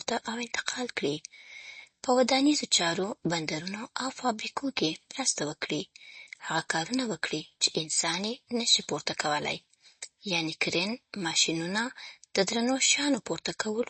پورته او انتقال کړي. په ودانیزو چارو، بندرونو، او فابریکو کې مرسته وکړي. هغه کارونه وکړي چې انسان یې نه شي پورته کولی. یعنې، کرېن ماشینونه د درنو شیانو پورته کولو